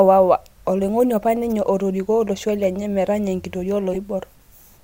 Oloing'oni apaninye otoriko olosho lenye metanya enkitoria oloibor